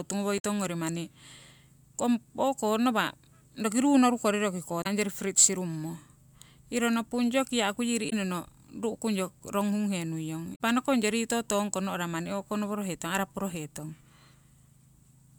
ngowoitong ngori manni ong o'ko roki ruu noru kori kotah ong kori fridge sirungmo, iro nopunyo kia'ku ri'nono ru'kunyo ronguhunghe nuiyong impa nokongyo ritotonghe manni araporo hetong.